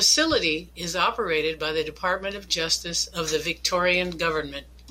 facility is operated by the Department of Justice, of the Victorian Government.